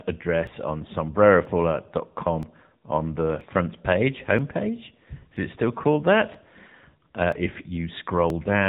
address on sombrerofallout.com on the front page, homepage. Is it still called that? Uh, if you scroll